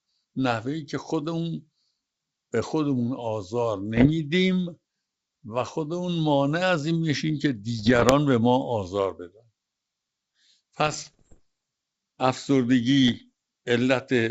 نحوه که خودمون به خودمون آزار نمیدیم و خودمون مانع از این میشیم که دیگران به ما آزار بدن پس افسردگی علت